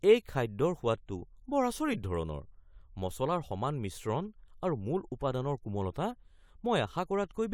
এই খাদ্যৰ সোৱাদটো বৰ আচৰিত ধৰণৰ; মছলাৰ সমান মিশ্ৰণ আৰু মূল উপাদানৰ কোমলতা মই আশা কৰাতকৈ